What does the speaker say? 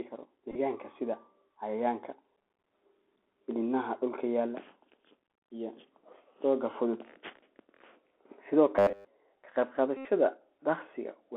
karo deegaanka sida cayayaanka, iniinaha dhulka yaalla, iyo doogga fudud. Sidoo kale, ka qayb qaadashada daaqsiga